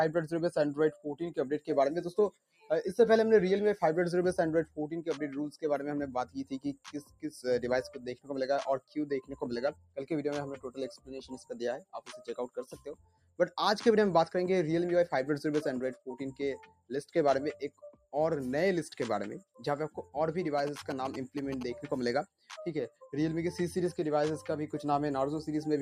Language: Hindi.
five dot zero base Android fourteen के अपडेट के बारे में दोस्तों इससे पहले हमने Realme five dot zero base Android fourteen के अपडेट रूल्स के बारे में हमने बात की थी कि किस किस डिवाइस को देखने को मिलेगा और क्यों देखने को मिलेगा कल के वीडियो में हमने टोटल एक्सप्लेनेशन इसका दिया है आप उसे चेकआउट कर सकते हो बट आज के वीडियो में बात करेंगे Realme five dot zero base Android fourteen के लिस्ट के बारे में एक और नए लिस्ट के बारे में जहाँ पे आपको और भी डिवाइसेस का नाम इम्प्लीमेंट देखने को मिलेगा ठीक है रियलमी के सी सीरीज़ के डिवाइसेस का भी कुछ नाम है नार्जो सीरीज़ में भी